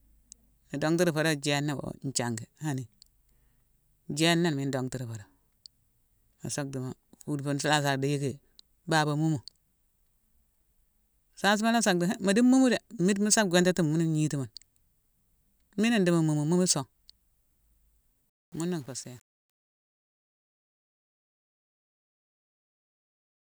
Ni donghtu di fodo jééna wo nthiangi; han ni. Jééna la miine ndonghtu di fodo. Assa dimo, fule fune sacka dhi ki: baba mumu. Saasima lhassa dhii; han mu di mumu dé, miide musa gwintatimi mune ngnitimune. Miina ndimo mu mumu, mumu song. Ghuna nfé sééne.